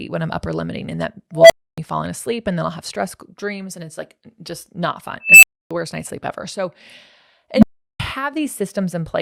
when I'm upper limiting, and that me falling asleep. And then I'll have stress dreams, and it's like just not fun. worst night's sleep ever. So, have these systems in place